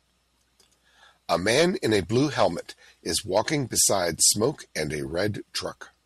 A man in a blue helmet is walking beside smoke and a red truck